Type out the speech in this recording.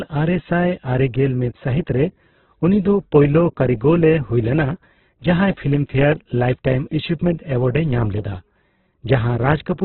ᱜᱮᱞᱟᱨᱮᱥᱟᱭ ᱟᱨᱮᱜᱮᱞ ᱢᱤᱛ ᱥᱟᱹᱦᱤᱛ ᱨᱮ, ᱩᱱᱤ ᱫᱚ ᱯᱳᱭᱞᱳ ᱠᱟᱹᱨᱤᱜᱚᱞ ᱮ ᱦᱩᱭᱞᱮᱱᱟ ᱡᱟᱦᱟᱸᱭ Filmfare lifetime achievement award ᱮ ᱧᱟᱢ ᱞᱮᱫᱟ, ᱡᱟᱦᱟᱸ ᱨᱟᱡ